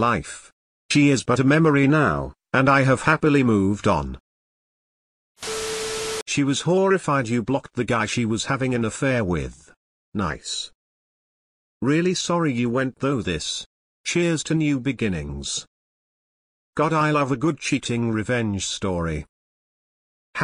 life. She is but a memory now, and I have happily moved on. She was horrified you blocked the guy she was having an affair with. Nice. Really sorry you went though this. Cheers to new beginnings. God I love a good cheating revenge story.